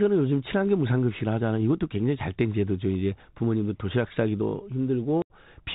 요즘 친환경 무상급식을 하잖아요. 이것도 굉장히 잘 된 제도죠. 이제 부모님들 도시락 싸기도 힘들고